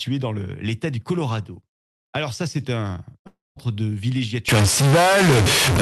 dans l'État du Colorado. Alors ça, c'est un, centre de villégiature estivale, un centre